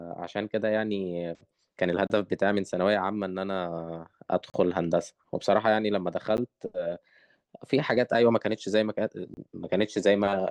كده يعني كان الهدف بتاعي من ثانوية عامة إن أنا أدخل هندسة وبصراحة يعني لما دخلت في حاجات أيوة ما كانتش زي ما كانت ما كانتش زي ما